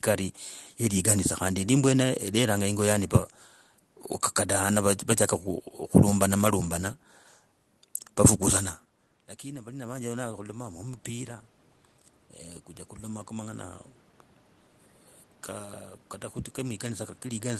kali kelikanisa, khandi edini yeneyo iferanga ingoyani kada hana uachaga kulumbana malumbana vafukuzana lakinivalina vanje venavo kuloloma mupira, eeh kudzia kulolomako mang’ana kata ka lekanisa